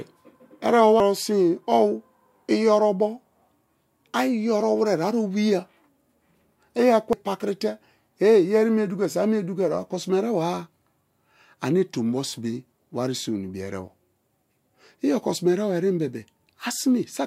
erebo erebo sinye̱. Iyorobo a̱ owiya ị ekwen pakrite ehn iyeri̱ mie dugoi sakị a mie dugoi̱ okosime erebo-a, ane tombo sime warisu na ibi erebo i okosime erebo erim be̱be̱ asime saki